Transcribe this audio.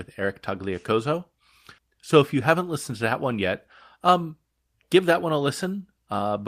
with Eric Tagliacozzo. So if you haven't listened to that one yet, um, give that one a listen uh,